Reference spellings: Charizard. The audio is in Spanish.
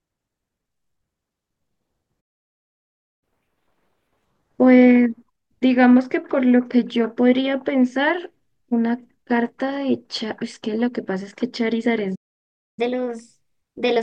Pues digamos que por lo que yo podría pensar, una carta de Char, es que lo que pasa es que Charizard es de los de los